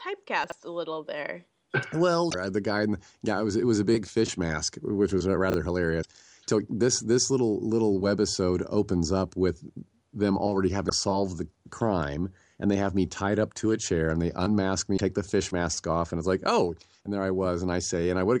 typecast a little there well, Uh, the guy, in the, yeah, it was it was a big fish mask, which was rather hilarious. So this this little little webisode opens up with them already having solved the crime, and they have me tied up to a chair, and they unmask me, take the fish mask off, and it's like, oh, and there I was, and I say, and I would have